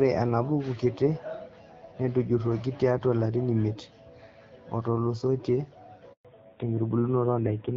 Ore enambuku kitii netujuruoki tiatwa ilarin imiet oo tulusoitie tenkitubulunoto oo ndaikin